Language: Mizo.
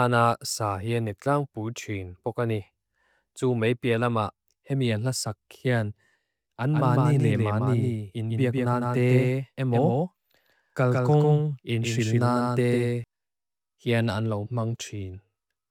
nana sa hean itlangpuchin, bokani ani. Tsu me pielama, hemi an lasak hean, an mani le mani, in biak nante emo, kal gong in sil nante, hean an lo mang chin,